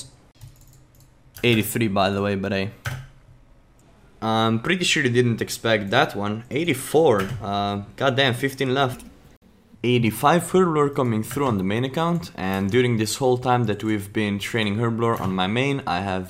83, by the way, but hey. I'm pretty sure you didn't expect that one. 84, uh, goddamn, 15 left. 85 Herblore coming through on the main account and during this whole time that we've been training Herblore on my main I have